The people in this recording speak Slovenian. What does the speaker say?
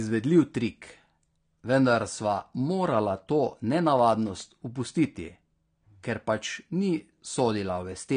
izvedljiv trik, vendar sva morala to nenavadnost opustiti, ker pač ni sodila v